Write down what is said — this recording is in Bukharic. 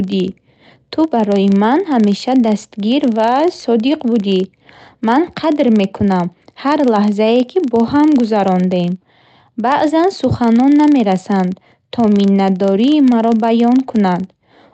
будӣ. Ту барои ман ҳамеша дастгир ва содиқ будӣ. Ман қадр мекунам ҳар лаҳзае, ки бо ҳам гузарондем. Баъзан суханон намерасанд, то миннатдории маро баён кунанд.